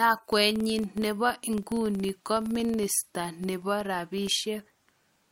lakwenyi nepo iguni ko minister nepo rapishek